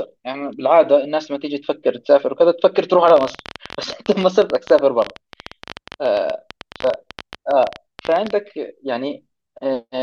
يعني بالعاده الناس لما تيجي تفكر تسافر وكذا تفكر تروح على مصر بس انت بمصر بدك تسافر برا آه ف آه فعندك يعني آه